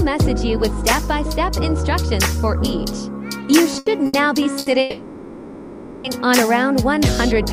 message you with step-by-step -step instructions for each. You should now be sitting on around 100